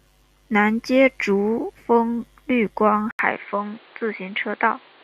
南接竹风绿光海风自行车道。